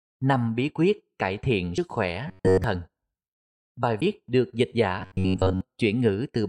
năm bí quyết cải thiện sức khỏe tinh thần. Bài viết được dịch giả Thiên Vân chuyển ngữ từ